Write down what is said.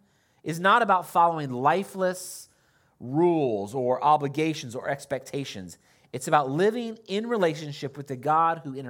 is not about following lifeless rules or obligations or expectations. It's about living in relationship with the God who